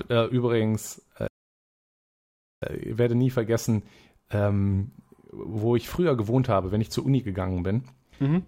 äh, übrigens, äh, werde nie vergessen, ähm, wo ich früher gewohnt habe, wenn ich zur Uni gegangen bin, mhm.